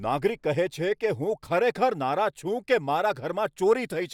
નાગરિક કહે છે કે, હું ખરેખર નારાજ છું કે મારા ઘરમાં ચોરી થઈ